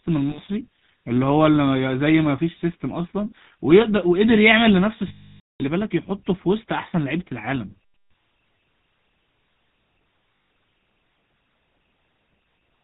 المصري اللي هو اللي ما- زي ما فيش سيستم اصلا ويقدر وقدر يعمل لنفسه خلي بالك يحطه في وسط احسن لعيبه العالم